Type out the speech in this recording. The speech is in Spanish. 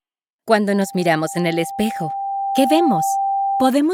Cuando nos miramos en el espejo, ¿qué vemos? Podemos